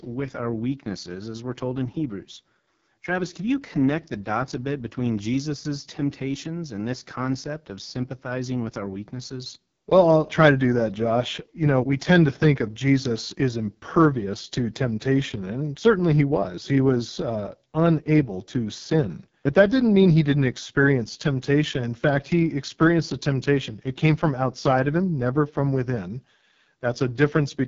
with our weaknesses, as we're told in Hebrews. Travis, could you connect the dots a bit between Jesus' temptations and this concept of sympathizing with our weaknesses? Well, I'll try to do that, Josh. You know, we tend to think of Jesus is impervious to temptation, and certainly he was. He was uh, unable to sin. But that didn't mean he didn't experience temptation. In fact, he experienced the temptation. It came from outside of him, never from within. That's a difference